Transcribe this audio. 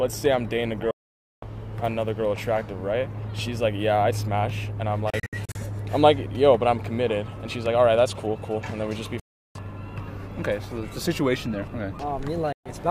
let's say I'm dating a girl another girl attractive, right? She's like, yeah, I smash, and I'm like, I'm like, yo, but I'm committed, and she's like, all right, that's cool, cool, and then we just be Okay, so the situation there. Okay. Oh, I mean, like, it's bound